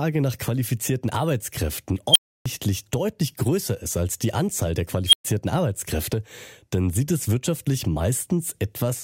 nach qualifizierten Arbeitskräften offensichtlich deutlich größer ist als die Anzahl der qualifizierten Arbeitskräfte, dann sieht es wirtschaftlich meistens etwas